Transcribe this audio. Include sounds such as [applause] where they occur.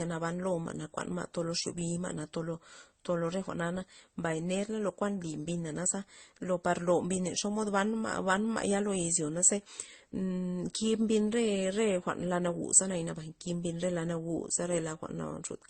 yal naban lo ma' kuan ma' to lo xubi ma' to lo to lo re jwa'na na mbay ner lo kuan li mbina naza lo par lo mbin xomod ban ma' ban ma' lo izyore ze [hesitation] kib mbin re- re jwa'n la naguza nabay nkib mbin re la naguz re la jwa'n naxutka